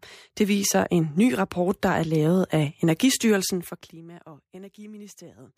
Det viser en ny rapport, der er lavet af Energistyrelsen for Klima- og Energiministeriet.